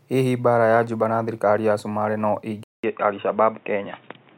Hihi mbara ya Njuba na thirikari ya Cumarĩ no ĩingĩrie Alshababu Kenya ?